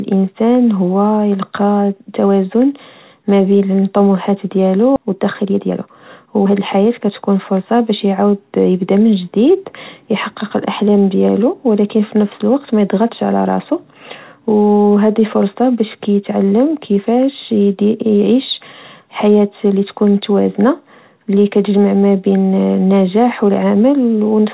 الإنسان، هو يلقى التوازن ما بين الطموحات ديالو والداخلية ديالو. وهاد الحياة كتكون فرصة باش يعاود يبدا من جديد، يحقق الأحلام ديالو ولكن فالنفس الوقت ما يضغطش على راسو. وهادي فرصة باس كتعلم كيفاش يعيش حياة لتكون متوازنة، لكتجمع مابين النجاح والعمل و